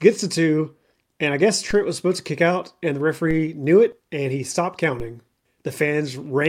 gets to two, and I guess Trent was supposed to kick out, and the referee knew it, and he stopped counting. The fans